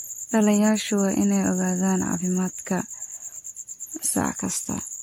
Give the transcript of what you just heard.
Dhallayaashu waa inay ogaadaan caafimaadka sac kasta.